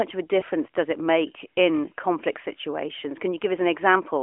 much of a difference does it make in conflict situations? Can you give us an example